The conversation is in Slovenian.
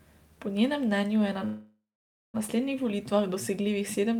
Po njenem mnenju je na naslednjih volitvah dosegljivih sedem